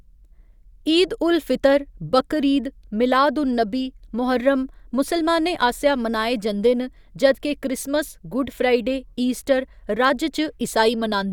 ईद उल फितर, बकरीद, मिलाद उन नबी, मोह्‌रम मुसलमानें आसेआ मनाए जंदे न जद् के क्रिसमस, गुड फ्राइडे, ईस्टर राज्य च ईसाई मनांदे